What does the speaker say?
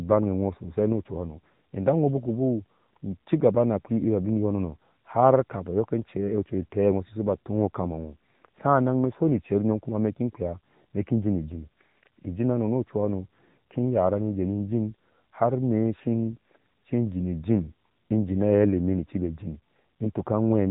bange nho sosai n ɔchuhana idan nho buku buu cigaba na kpei ive abin mboh no han kamin a you ochu ntɛɛ nho siba tuhe okham mwɛ nho sana ime so ni cer nyom me shiki kpea meki jinijin ijin hano no ɔchuhano ki yara ni jeni jin har ime shi jinijin in jina hailɛmɛ ni eibi jeu in tuka aŋwɛ